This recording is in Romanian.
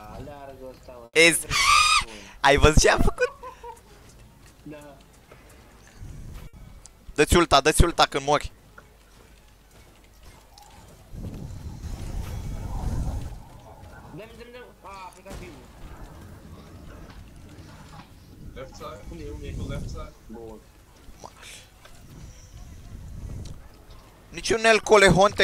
Alargă ăsta, mă. Ez. Ai văzut ce am făcut? da. Dă-ți ulta, dă-ți ulta când mori. Niciun El Colehonte